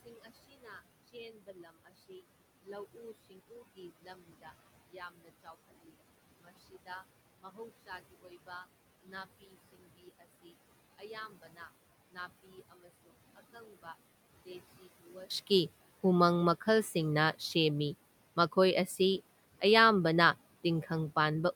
ꯑꯁꯤꯅ ꯆꯦꯟꯕ ꯂꯝ ꯑꯁꯤ ꯂꯧꯎ ꯁꯤꯡꯎꯒꯤ ꯂꯝꯗ ꯌꯥꯝꯅ ꯆꯥꯎꯈꯠꯂꯤ, ꯃꯁꯤꯗ ꯃꯍꯧꯁꯥꯒꯤ ꯑꯣꯏꯕ ꯅꯥꯄꯤ ꯁꯤꯡꯕꯤ ꯑꯁꯤ ꯑꯌꯥꯝꯕꯅ ꯅꯥꯄꯤ ꯑꯃꯁꯨꯡ ꯑꯀꯪꯕ ꯗꯦꯁꯤꯗꯨꯋꯁꯀꯤ ꯎꯃꯪ ꯃꯈꯜꯁꯤꯡꯅ ꯁꯦꯝꯃꯤ, ꯃꯈꯣꯏ ꯑꯁꯤ ꯑꯌꯥꯝꯕꯅ ꯇꯤꯡꯈꯪ ꯄꯥꯟꯕ